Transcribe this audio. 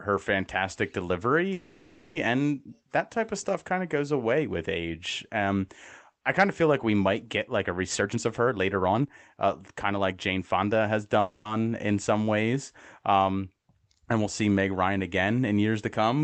her fantastic delivery, and that type of stuff kind of goes away with age. Um, I kind of feel like we might get like a resurgence of her later on, uh, kind of like Jane Fonda has done in some ways. Um, and we'll see Meg Ryan again in years to come.